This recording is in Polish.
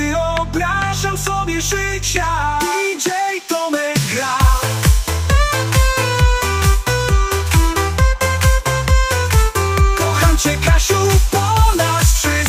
wyobrażam sobie życia Idzie